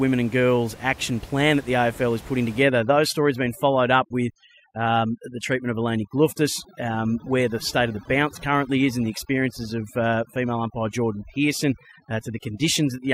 women and girls action plan that the AFL is putting together. Those stories have been followed up with um, the treatment of Eleni Glouftsis, um, where the state of the bounce currently is, and the experiences of uh, female umpire Jordan Pearson, uh, to the conditions that the